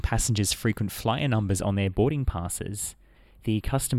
passengers' frequent flyer numbers on their boarding passes the customer's